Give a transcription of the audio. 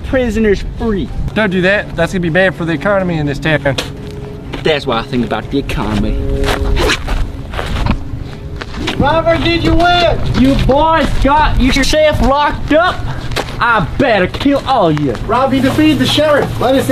prisoners free. Don't do that. That's gonna be bad for the economy in this town. That's why I think about the economy. Robert, did you win? You boys got yourself locked up? I better kill all of you. Robbie, defeat the sheriff. Let us